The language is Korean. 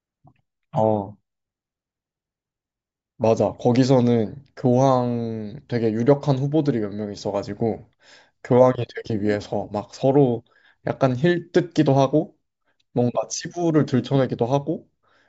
어, 맞아. 거기서는 교황 되게 유력한 후보들이 몇 명 있어가지고 교황이 되기 위해서 막 서로 약간 힐 뜯기도 하고 뭔가 치부를 들춰내기도 하고